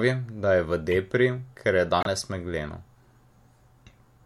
da je v depri, ker je danes megleno ...